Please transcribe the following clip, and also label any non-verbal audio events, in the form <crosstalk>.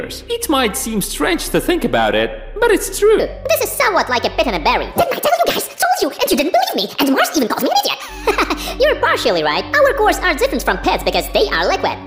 It might seem strange to think about it, but it's true. This is somewhat like a pit and a berry. Didn't I tell you guys? Told you, and you didn't believe me. And Mars even called me an idiot. <laughs> You're partially right. Our cores are different from pits because they are liquid.